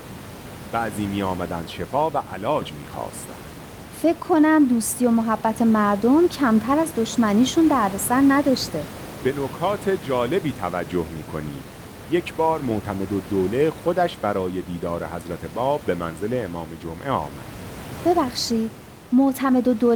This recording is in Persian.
بعضی می آمدند شفا و علاج می خواستند. فکر کنم دوستی و محبت مردم کمتر از دشمنیشون دردسر نداشته. به نکات جالبی توجه می کنید. یک بار معتمد و دوله خودش برای دیدار حضرت باب به منزل امام جمعه آمد. ببخشید، معتمد و دوله